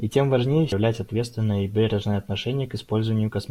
И тем важнее проявлять ответственное и бережное отношение к использованию